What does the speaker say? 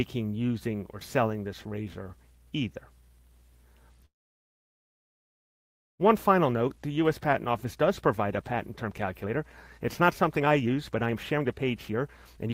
making, using, or selling this razor either. One final note, the U.S. Patent Office does provide a patent term calculator. It's not something I use, but I am sharing the page here, and you